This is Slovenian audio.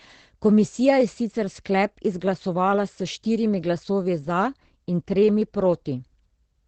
Komisija je sicer sklep izglasovala s štirimi glasovi za in tremi proti.